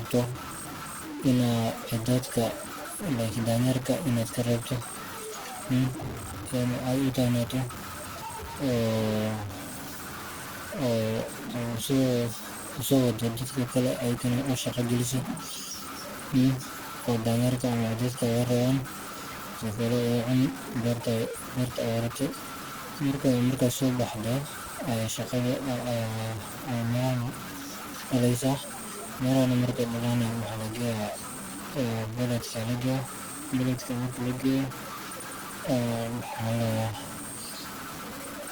shubto, in ciddooyinka sida danyarta aad ka reebto, inaad adhi u tagto oo soo waddo dadka kale oo u shaqo geliso, oo danyarta dadka ka reebaan si aysan u cunin beerta aad abuuratay. Marka ay soo baxdo ayay mirahan dhalaysaa. Miraha markay dhalaan maxaa la geeyaa? Magaalada. Magaalada marka la geeyo